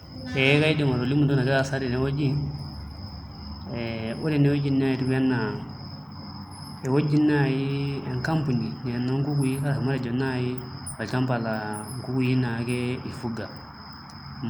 Ee kaidim atolimu entoki nagira aasa tenewueji, ore enewueji naa ketiu enaa enkampuni naa enoonkukui arashu matejo naai olchamba laa nkukui naake ifuga amu